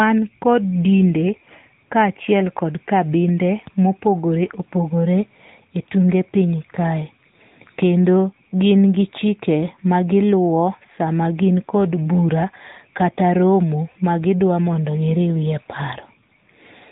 Wan kod dinde ka achiel kod kabinde mopogore opogore e tunge piny kae. Kendo gin gi chike ma giluwo sama gin kod bura kata romo magidwa giriewe paro.